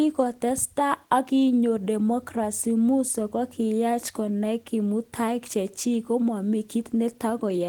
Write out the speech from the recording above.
Kinkotesetai ak koyoe democracy ,musa kokiyach konai kiptubatai Chechik komomi kit netot koyai.